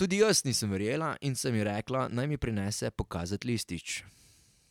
Tudi jaz nisem verjela in sem ji rekla, naj mi prinese pokazat listič.